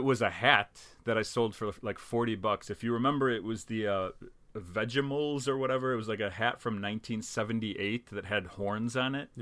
it was a hat that I sold for like 40 bucks. If you remember, it was the uh, Vegemals or whatever. It was like a hat from 1978 that had horns on it.